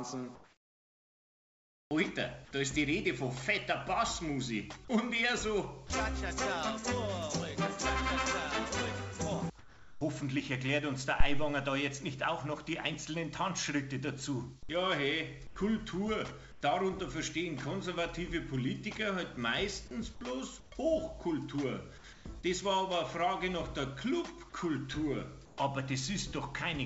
tanzen. Alter, da ist die Rede von fetter Bassmusik. Und er so. Cha -cha -cha, Hoffentlich erklärt uns der Eiwanger da jetzt nicht auch noch die einzelnen Tanzschritte dazu. Ja, hey, Kultur. Darunter verstehen konservative Politiker halt meistens bloß Hochkultur. Das war aber eine Frage nach der Clubkultur. Aber das ist doch keine